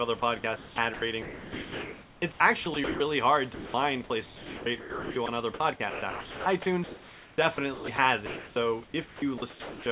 other podcasts had ratings, review things. It's actually really hard find places to rate or review on other podcast apps, but iTunes definitely has it. So if you listen to the